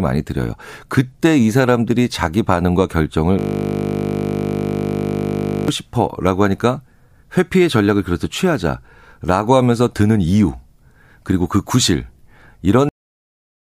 많이 드려요. 그때 이 사람들이 자기 반응과 결정을 싶어라고 하니까 회피의 전략을 그래서 취하자라고 하면서 드는 이유. 그리고 그 구실 이런